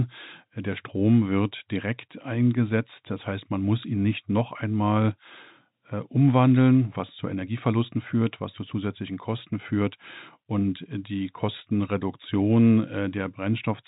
Äh, der Strom wird direkt eingesetzt. Das heißt, man muss ihn nicht noch einmal äh, umwandeln, was zu Energieverlusten führt, was zu zusätzlichen Kosten führt. Und die Kostenreduktion der Brennstoffzelle